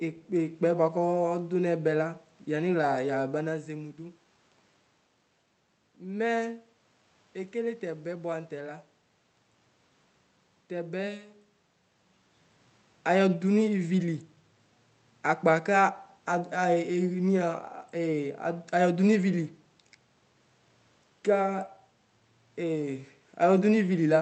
ɩkpɛ ɩkpɛ bʋakɔ ɔdɔ nɛbɛ lɑ yɑnxlɑ yabanazɛmʋ dɔ mɛ ɛkɛlɛ tɛbɛ bʋɑ mʋtɛ lɑ tɛɛbɛ ayɔ dɔ nɩvɩlɩ ɑkpɑ kɑ ayɔ dɔ nɩvɩlɛ kɑ ɔdʋ nɩvɩlɩ lɑ